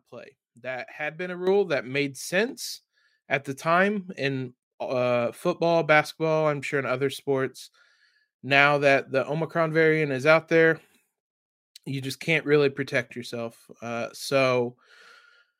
play. That had been a rule that made sense at the time in uh, football, basketball, I'm sure in other sports, now that the Omicron variant is out there, you just can't really protect yourself. Uh, so